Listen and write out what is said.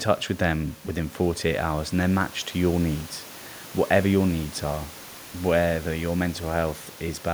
touch with them within 48 hours and they're matched to your needs, whatever your needs are, whether your mental health is bad